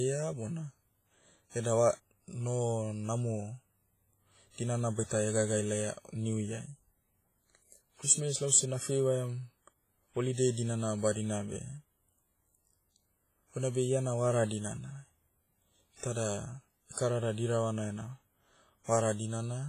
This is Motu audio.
laia bona, eda va- noho, namo, dinana baita hegaegae laia, new year'ai. christmas lause na feivaiam, holiday dinana badina beh, houna be iena vara dinana. Tada, ekarada diravana ena, vara dinana,